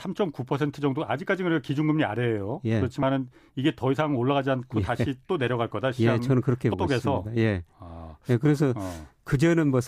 한3.9% 정도 아직까지는 기준금리 아래예요. 예. 그렇지만은 이게 더 이상 올라가지 않고 예. 다시 또 내려갈 거다. 예, 시장 예, 저는 그렇게 똑똑해서. 보고 있습니다. 예. 아. 예 그래서 어. 그제는